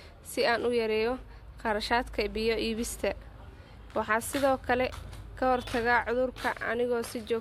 waxaa sithokale ka hortaga cudhurka,